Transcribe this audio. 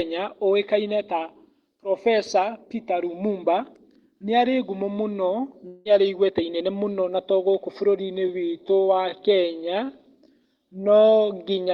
Kenya ũĩkaine ta Professor Peter Lumumba, nĩ arĩ ngumo mũno nĩ arĩ igweta inene mũno ona to gũkũ bũrũrinĩ witũ wa Kenya nonginya